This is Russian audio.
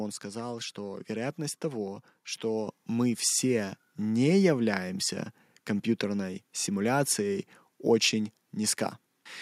он сказал, что вероятность того, что мы все не являемся компьютерной симуляцией, очень низка.